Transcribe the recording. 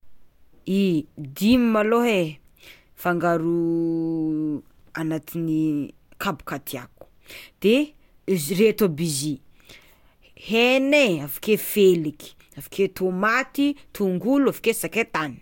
I dimy malôha e fangaro agnatin'ny kabaka tiàko de izy reto aby izy, hena e, avakeo feliky, avakeo tômaty, tongolo, avakeo sakaitany.